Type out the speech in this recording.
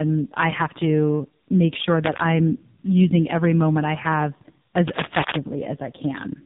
I have to make sure that I'm using every moment I have as effectively as I can.